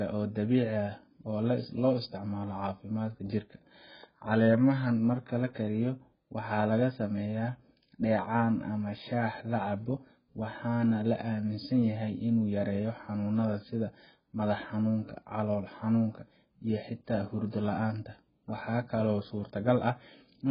oo dabiici ah oo loo isticmaalo caafimaadka jirka. Caleemahan marka la kariyo, waxaa laga sameeyaa dheecaan ama shaah la cabbo, waxaana la aaminsan yahay inuu yareeyo xanuunnada sida madax xanuunka, calool xanuunka, iyo xitaa hurdo la’aanta. Waxaa kaloo suuragal ah in